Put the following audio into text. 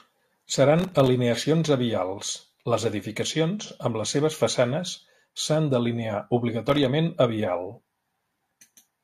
Seran alineacions a vials, les edificacions, amb les seves façanes, s'han d'alinear obligatòriament a vial.